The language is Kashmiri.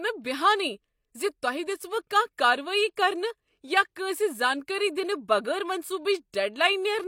چھہٕ بہانٕے ز تۄہہ دژوٕ کانٛہہ کاروٲیی کرنہٕ یا کٲنٛسہ زانٛکٲری دنہٕ بغٲر منصوٗبٕچ ڈیڈ لاین نیرنہٕ۔